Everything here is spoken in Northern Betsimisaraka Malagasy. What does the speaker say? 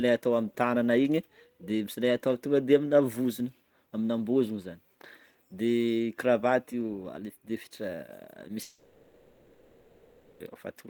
le atao amin'ny tagnana igny de misy le atao tonga de amin'ny vozony amin'am-bôzogny zany, de kravaty io alefidefitra misy aveo fatorana